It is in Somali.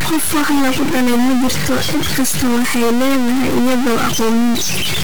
Qof wax lakudaley majirto ,cid kistaa waxa ladaye iyadho caqonin.